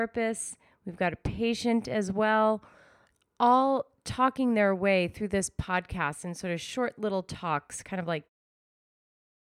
therapists. We've got a patient as well, all talking their way through this podcast in sort of short little talks, kind of like TED style talks.